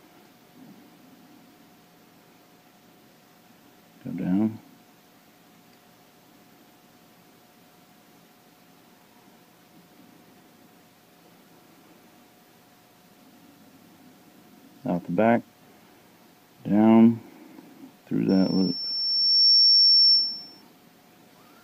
Go down. Out the back, down through that loop.